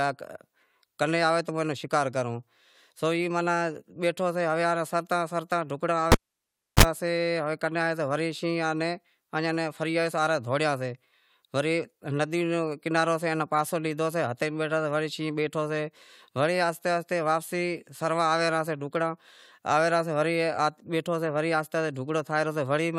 کنے آوے تو اوئے ناں سکار کروں، سو ای ہوے بیٹھو سئے سرتاں سرتاں ڈھکڑاں آوے رہیا سے کداں آئے رہیا سے، پسے شینہں ایئاں نیں پھری ساراں دہوڑیا سے، اے ندی رو کنارو سے پاسو ڈیدو سے ہتے بیٹھا سئے ورے شینہں بیٹھو سئے، وڑے آہستے آہستے سرواں آوے رہیا سے ڈھکڑاں آوے رہیا سے ہوری بیٹھو سے وری ڈھکڑا ٹھائے رہیو سے وری ایئاں